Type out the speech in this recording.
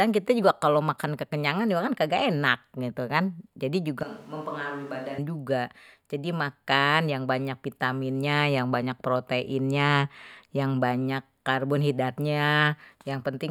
kita juga kalau makan kekenyangan kagak enak gitu kan jadi juga mempengaruhi badan juga jadi makan yang banyak vitaminnya yang banyak proteinnya yang banyak karbohidratnya yang penting